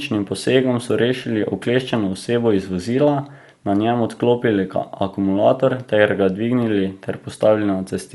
posegom so rešili ukleščeno osebo iz vozila, na njem odklopili akumulator ter ga dvignili ter postavili na